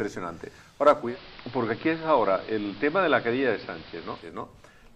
impresionante. Ahora, cuidado, porque aquí es ahora el tema de la querella de Sánchez, ¿no?